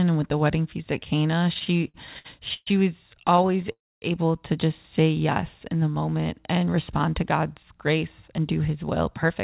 and with the wedding feast at Cana, she she was always able to just say yes in the moment and respond to God's grace and do His will perfectly.